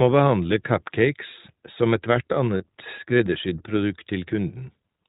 må behandle cupcakes som ethvert annet skreddersydd produkt til kunden.